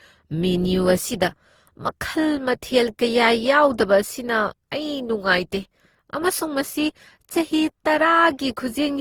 menu ꯑꯁꯤꯗ ꯃꯈꯜ ꯃꯊꯦꯜ ꯀꯌꯥ ꯌꯥꯎꯗꯕ ꯑꯁꯤꯅ ꯑꯩ ꯅꯨꯡꯉꯥꯏꯇꯦ ꯑꯃꯁꯨꯡ ꯃꯁꯤ ꯆꯍꯤ ꯇꯔꯥꯒꯤ ꯈꯨꯖꯤꯡ